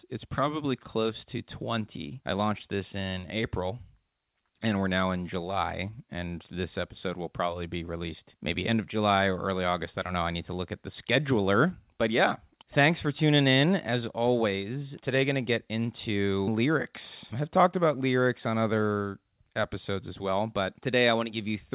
It's probably close to 20. I launched this in April and we're now in July, and this episode will probably be released maybe end of July or early August. I don't know. I need to look at the scheduler. But yeah, thanks for tuning in as always. Today, going to get into lyrics. I've talked about lyrics on other episodes as well. But today I want to give you